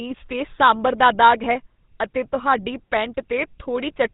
ਕਮੀਜ਼ 'ਤੇ ਸਾਂਭਰ ਦਾ ਦਾਗ਼ ਹੈ ਅਤੇ ਤੁਹਾਡੀ ਪੈਂਟ 'ਤੇ ਥੋੜੀ